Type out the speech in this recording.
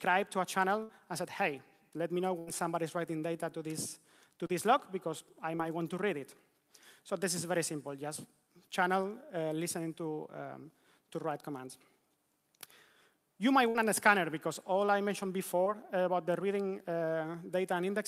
subscribe to a channel and said, hey, let me know when somebody is writing data to this, to this log because I might want to read it. So this is very simple, just channel uh, listening to, um, to write commands. You might want a scanner because all I mentioned before about the reading uh, data and index